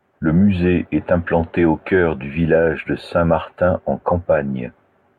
Le musée est implanté au cœur du village de Saint-Martin-en-Campagne.